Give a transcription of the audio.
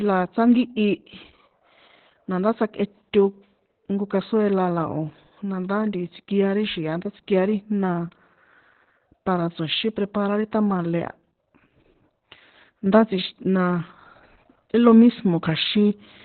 la tsánkíhi, nandá tsakꞌeto nko casuéla la o̱ nandá tsjikia ri xi̱a ndá tsikia ri jna para tsoexín prepar ti tamale a, ndă tsjix na élo mismo kja̱xin